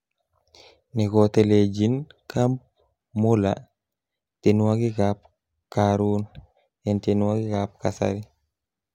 Nekotelejin Camp Mulla tienwokik ab Karun eng tienwokik ab kasari.